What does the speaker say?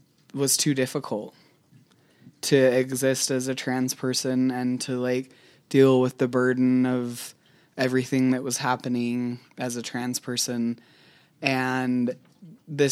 was too difficult to exist as a trans person and to like deal with the burden of everything that was happening as a trans person and this